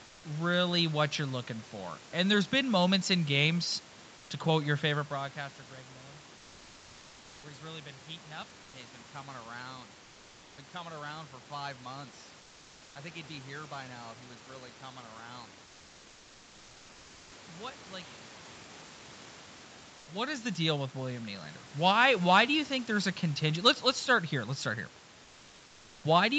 really what you're looking for. And there's been moments in games, to quote your favorite broadcaster, Greg Millen, where he's really been heating up. Yeah, he's been coming around. He's been coming around for five months. I think he'd be here by now if he was really coming around. What, like, what is the deal with William Nylander? Why why do you think there's a contingent? Let's let's start here. Let's start here. Why do